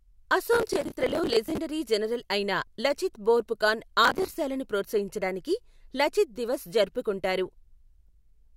అసోం చరిత్రలో legendary general అయిన లచిత్ బోర్ఫుకాన్ ఆదర్శాలను ప్రోత్సహించడానికి లచిత్ దివస్ జరుపుకుంటారు.